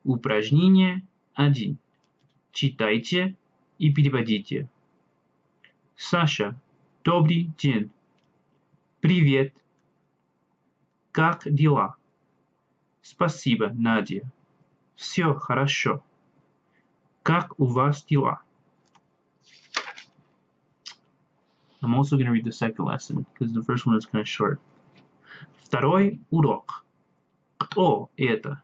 Упражнение 1. Читайте и переводите. Саша, добрый день. Привет. Как дела? Спасибо, Надя. Все хорошо. Как у вас дела? I'm also going to read the second lesson because the first one is kind of short. Второй урок. Кто это?